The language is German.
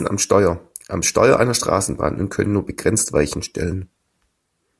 am Steuer - am Steuer einer Straßenbahn und können nur begrenzt Weichen stellen.